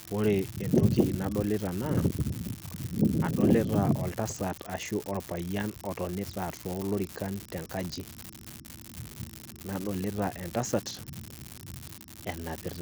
Ore entoki nadolita naa adolita oltasat arashu orpayian otonita too lorikan te nkaji, nadolita entasat enapita